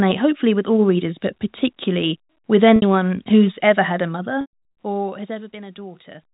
hopefully with all readers, but particularly with anyone who's ever had a mother or has ever been a daughter,